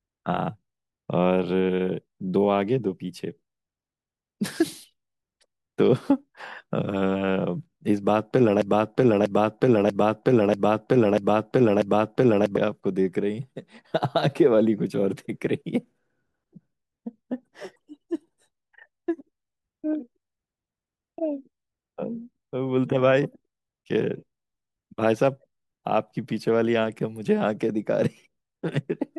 हाँ और दो आगे दो पीछे तो अ, इस बात पे लड़ाई आपको देख रही हैं आगे वाली कुछ और देख रही है वो बोलते भाई कि भाई साहब आपकी पीछे वाली आंखें मुझे आंखें दिखा रही